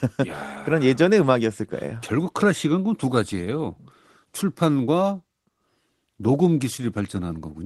그런 예전의 음악이었을 거예요. 결국 클래식은 그두 가지예요. 출판과 녹음 기술이 발전하는 거군요.